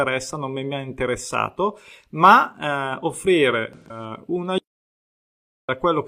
interessa, non mi è mai interessato, ma eh, offrire eh, un da quello che